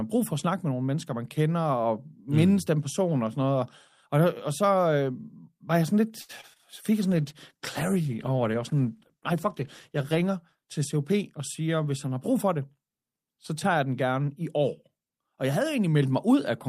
brug for at snakke med nogle mennesker, man kender, og mm. mindes mm. den person og sådan noget. Og, og, og så øh, var jeg sådan lidt, fik jeg sådan et clarity over det, og sådan, nej, fuck det. Jeg ringer til COP og siger, hvis han har brug for det, så tager jeg den gerne i år. Og jeg havde egentlig meldt mig ud af